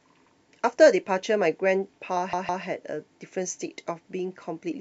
after her departure my grandpa had a different state of being completely